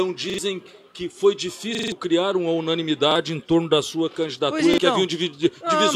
dizem que foi difícil criar uma unanimidade em torno da sua candidatura, pois que então. haviam divi divisões